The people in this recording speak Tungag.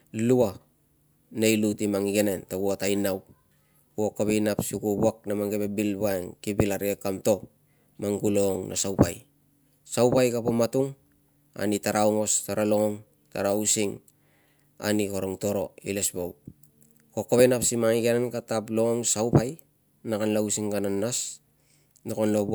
lu ua nei lu ti mang igenen ta kuo tainau, kuo kovek i nap si ku wuak na mang keve bil voiang ki vil arikek kam to man ku longong a saupai. Saupai kapo matung ani tara aungos tara longong, tara using ani karong to ro ilesvauk. Ko kovek i mang sikei a igene ka tav longong saupai na kanla using kana nas, na kuan lo